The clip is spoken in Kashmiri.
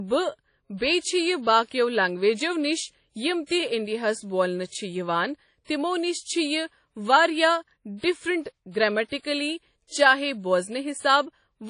بہٕ بیٚیہِ چھ یہِ باقیو لنگویجو نِش یِم تہِ اِنڈیاہَس بولنہٕ چھِ یِوان تِمو نِش چھ یہِ واریاہ ڈفرنٛٹ گرٛیمٹِکٔلی چاہے بوزنہٕ حِساب